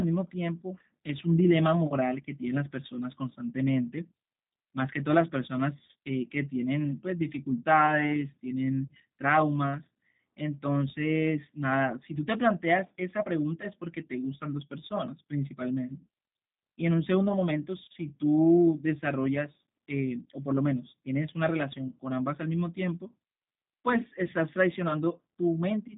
mismo tiempo es un dilema moral que tienen las personas constantemente, más que todas las personas eh, que tienen pues dificultades, tienen traumas. Entonces, nada, si tú te planteas esa pregunta es porque te gustan dos personas principalmente. Y en un segundo momento, si tú desarrollas, eh, o por lo menos tienes una relación con ambas al mismo tiempo, pues estás traicionando tu mente y